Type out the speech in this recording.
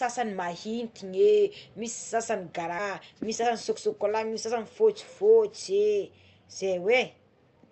sasagny maintigny é misy sasgny misy sasany sokosokola misy sasagny fotsifotsy né ze oé.